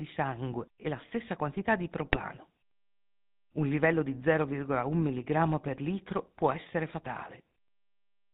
di sangue e la stessa quantità di propano. Un livello di 0,1 mg per litro può essere fatale.